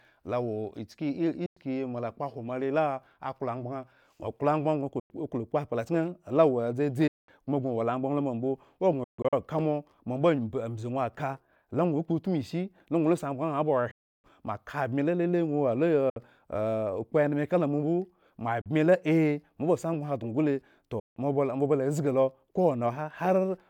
lo tke ishki mola kpo ahwo moare la klo amgbaŋ aklo amgbaŋgŋo klo oklookpo akpla chken ala wo dzadzi omba gŋo. wola amgbaŋ lo mambo. ogŋo ghere yaka momo mbo mb mbzi ŋwo aka wo ala ba la ohre mo aka mbe lelele, ŋwo. wo ala okpe eneme kala mombo moabila a mobasi amgbaŋ he adŋo gule toh moba la mobala zgi lo ko woni oha hare